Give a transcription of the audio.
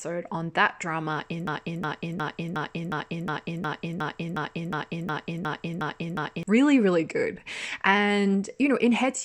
episode on that drama in really really good and you know in Haechi